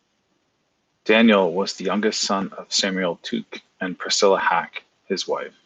Daniel was the youngest son of Samuel Tuke and Priscilla Hack, his wife.